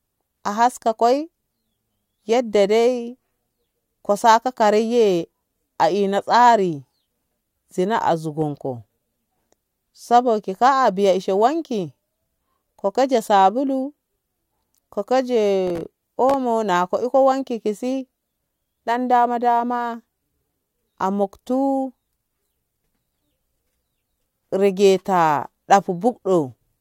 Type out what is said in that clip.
a haska koi yadda kosa ko karaye a ina tsari zini a zugonko sabo ki ka'a biya ishe wanki ko kaje sabulo kokaje omo nako iko wanki kisi dan dama dama a muttu riga ta ɗafu bukɗo